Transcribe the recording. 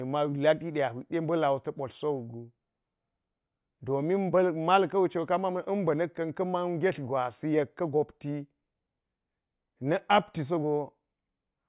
anakma la de yek a lowik de mbalawo sa̱ mbotl sowi azi domin mal kawu co, de ba̱ nakka̱n ka̱na̱n nget gwasi yek ka̱ gopti na̱ apti so go